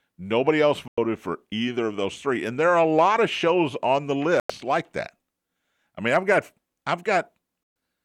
Nobody else voted for either of those three, and there are a lot of shows on the list like that. I mean, I've got, I've got,